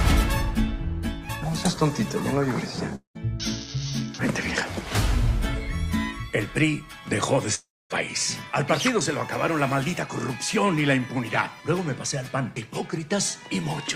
No seas tontito, no lo llores Vente, vieja. El PRI dejó de país. Al partido se lo acabaron la maldita corrupción y la impunidad. Luego me pasé al PAN. Hipócritas y mochos.